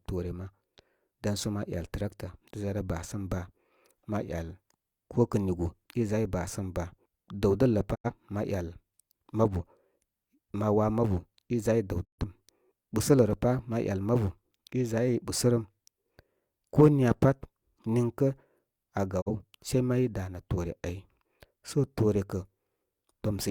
toore ma dan so ma ayal tructor da’ ʒa da basəm baa. Ma yal ko kə’ nigal i’ ʒa í ba səm baa. Dəwdələ rə pa’ ma yal mabu ma wa mabu í ʒa í dəw rəm. Busələ rə pa’ ma yal mabu í ʒa i ɓusərəm ko niya pat miŋkə’ a a gáw səy mau dam ə toore áy. Sə toore kə̀, tom sə’